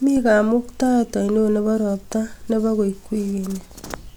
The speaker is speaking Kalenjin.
mi kamuktaet ainon nebo robta nebo koik wigini